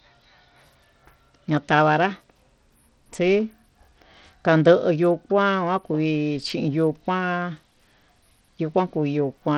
ñatavanra xii kando yuu kuan kui chi yuu kuan yuu kuan koyo